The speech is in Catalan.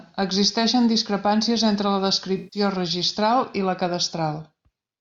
existeixen discrepàncies entre la descripció registral i la cadastral.